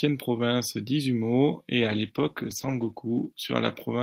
province d'Izumo et à l'époque Sengoku sur la province